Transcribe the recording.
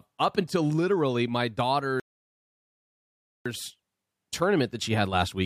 up until literally my daughter's tournament that she had last